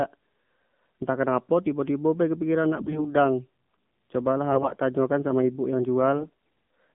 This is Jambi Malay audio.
dak entah kenapo tibo-tibo be kepikiran nak beli udang, cobalah awak tanyo kan ke ibuk yang jual